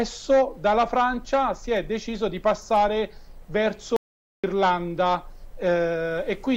adesso dalla Francia si è deciso di passare verso l'Irlanda eh, e